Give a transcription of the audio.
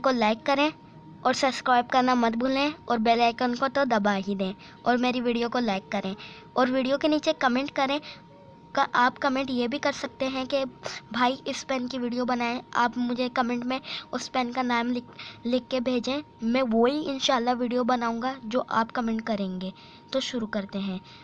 को लाइक करें और सब्सक्राइब करना मत भूलें और बेल आइकन को तो दबा ही दें और मेरी वीडियो को लाइक करें और वीडियो के नीचे कमेंट करें का आप कमेंट ये भी कर सकते हैं कि भाई इस पेन की वीडियो बनाएं आप मुझे कमेंट में उस पेन का नाम लिख लिख के भेजें मैं वही इन वीडियो बनाऊंगा जो आप कमेंट करेंगे तो शुरू करते हैं